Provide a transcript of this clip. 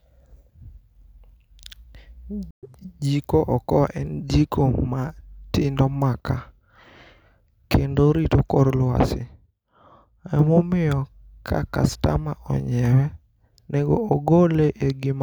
Jiko okoa en jiko ma tindo maka, kendo rito kor lwasi. Emomiyo ka kastama onyiewe, onego ogole e gima